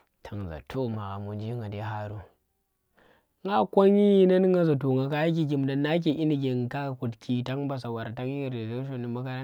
tang za toh, magham wunji nga dai haro, nga konnyi dyinan nga za toh nga ka yi ki kimdan na ke dyi ndike nga ka gutki tang masa wara tang shi registration ndi